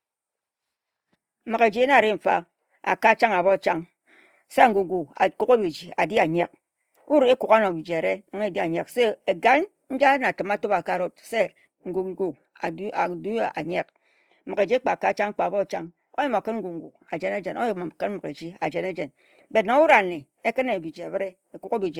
Mighe eji na-a-ri mfa akat ehang abho chang. Se n-ju-ju a-kuk-ghe-biji a due a-yenk. Wu e-kuk-gha nor bi-ji e-bi-re. Egan, n-ji a-nne atim a-to-be. Se o-yim-okan mighe eji a-jen-ejen, o-yim o-kan n-gu-gu a-jen-e-jen. Wut fam-fa na e-chibe